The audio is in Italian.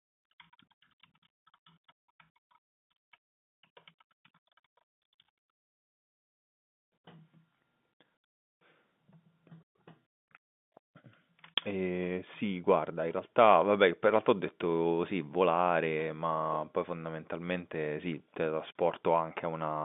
Eh, sì, guarda, in realtà, vabbè, per l'altro ho detto sì, volare, ma poi fondamentalmente sì, teletrasporto anche a